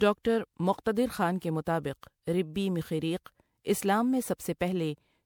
doctor Muqtedar Khan کے مطابق ربی مخیریق اسلام میں سب سے پہلے